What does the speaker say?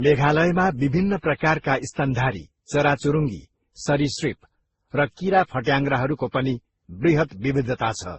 मेघालयमा विभिन्न प्रकारका स्तनधारी, चराचुरुङ्गी, सरीसृप र कीराफट्याङ्ग्राहरूको पनि बृहत् विविधता छ।